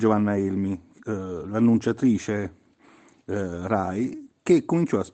Giovanna Elmi, uh, l'annunciatrice uh, Rai, che cominciò a